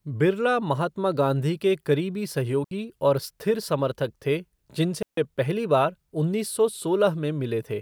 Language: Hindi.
बिरला महात्मा गांधी के करीबी सहयोगी और स्थिर समर्थक थे, जिनसे वे पहली बार उन्नीस सौ सोलह में मिले थे।